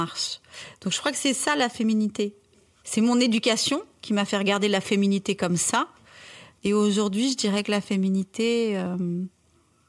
marchent. Donc je crois que c'est ça la féminité. C'est mon éducation qui m'a fait regarder la féminité comme ça. Et aujourd'hui, je dirais que la féminité, euh,